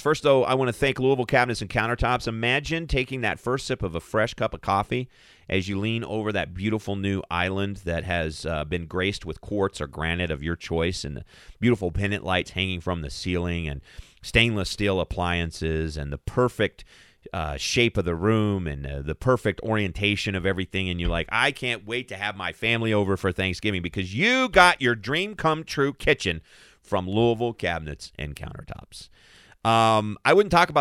First, though, I want to thank Louisville Cabinets and Countertops. Imagine taking that first sip of a fresh cup of coffee as you lean over that beautiful new island that has uh, been graced with quartz or granite of your choice and the beautiful pendant lights hanging from the ceiling and stainless steel appliances and the perfect uh, shape of the room and uh, the perfect orientation of everything. And you're like, I can't wait to have my family over for Thanksgiving because you got your dream come true kitchen from Louisville Cabinets and Countertops. Um, I wouldn't talk about